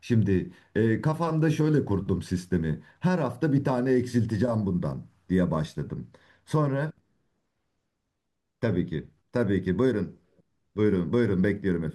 Şimdi e, kafamda şöyle kurdum sistemi. Her hafta bir tane eksilteceğim bundan diye başladım. Sonra tabii ki, tabii ki buyurun, buyurun, buyurun bekliyorum